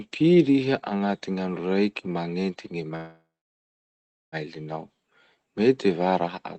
Impiry iha agnaty gn'androraiky magnenty gn'email-nao? Mety va raha